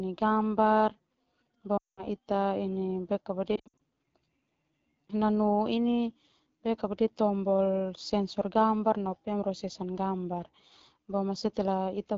ini gambar tombol gambar pemrosesan gambar.